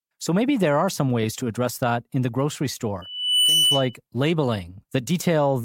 So maybe there are some ways to address that in the grocery store. Things like labeling that detail